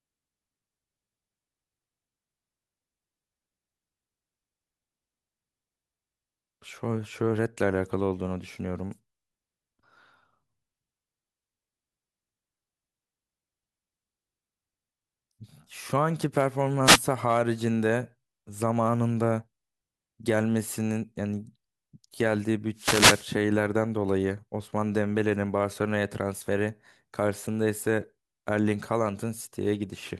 Şu şöhretle alakalı olduğunu düşünüyorum. Şu anki performansı haricinde zamanında gelmesinin yani geldiği bütçeler şeylerden dolayı Osman Dembele'nin Barcelona'ya transferi karşısında ise Erling Haaland'ın City'ye gidişi.